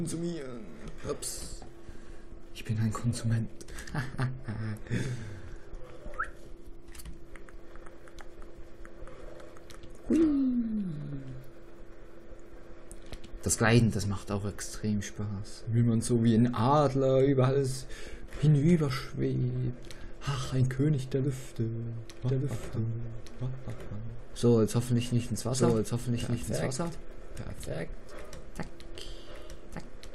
konsumieren. Ups. Ich bin ein Konsument. das Gleiten, das macht auch extrem Spaß. Wie man so wie ein Adler überall ist hinüberschwebt. Ach, ein König der Lüfte. So, jetzt hoffentlich nicht ins Wasser. Perfekt. Zack.